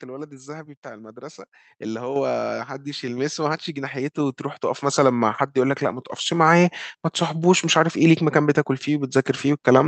الولد الذهبي بتاع المدرسه اللي هو محدش يلمسه محدش يجي ناحيته وتروح تقف مثلا مع حد يقول لك لا ما تقفش معاه ما تصاحبوش مش عارف ايه ليك مكان بتاكل فيه وبتذاكر فيه والكلام